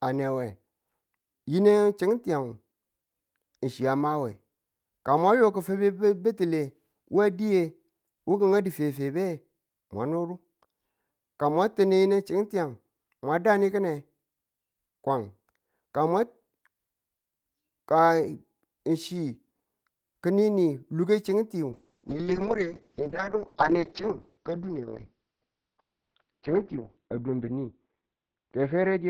a newe yinen chiningti ng chi a mawe ka mwa yo kifibe batile wa diye wu kị nga du febe febe mwa nodo ka mwa tane yineng chinigntiyang mwa dani ki̱ne kwan ka mwa ka ng chi ki ni ni loke chingetiyu nile mure ni dadu a ne chin ka dune we chingetiyu a dudu nge we fere